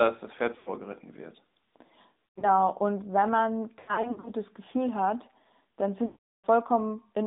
dass das Pferd vorgeritten wird. Genau, und wenn man kein gutes Gefühl hat, dann finde vollkommen in